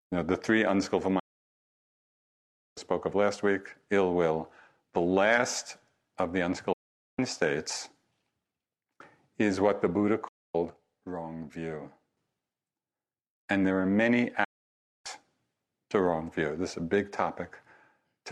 you know, the three unskillful mind spoke of last week, ill will. The last of the unskillful states is what the Buddha called wrong view. And there are many aspects to wrong view. This is a big topic.